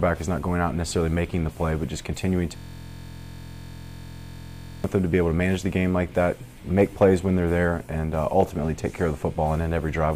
is not going out and necessarily making the play, but just continuing to want them to be able to manage the game like that, make plays when they're there, and uh, ultimately take care of the football and end every drive